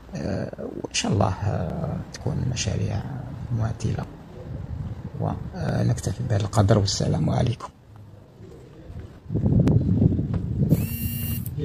آه، وان شاء الله تكون مشاريع مماثله ونكتفي بهذا القدر والسلام عليكم